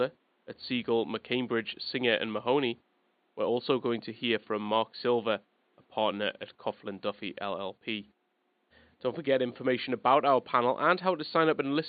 at Segal, McCambridge, Singer, and Mahoney. We're also going to hear from Mark Silver a partner at Coughlin Duffy LLP. Don't forget, information about our panel and how to sign up and